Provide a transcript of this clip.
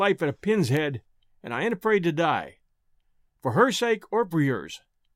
life at a pin's head, and I ain't afraid to die. For her sake or for yours,